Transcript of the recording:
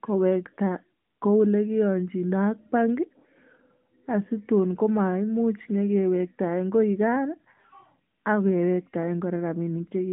kowekta kou olekiyonjindak ak banki asitun komaimuch inyokewektaen koi gan akewektaen kora rapinik